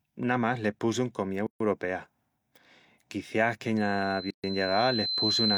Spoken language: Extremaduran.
namás les pusun comía uropea"... Quiciás qu'ena bienllegá? les pusun